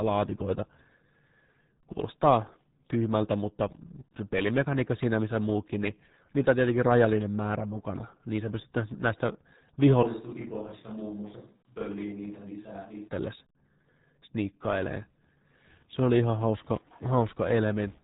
laatikoita. Kuulostaa tyhmältä, mutta se pelimekaniikka siinä missä muukin, niin niitä on tietenkin rajallinen määrä mukana. Niin se pystyt näistä vihollistukikohdista muun muassa pölliin niitä lisää itsellesi sniikkailee. Se oli ihan hauska, hauska elementti.